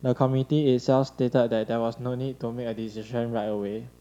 the Committee itself stated that there was no need to make a decision right away